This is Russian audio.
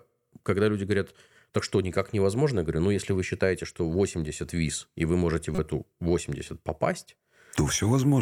когда люди говорят, так что, никак невозможно? Я говорю, ну, если вы считаете, что 80 виз, и вы можете в эту 80 попасть... То все возможно.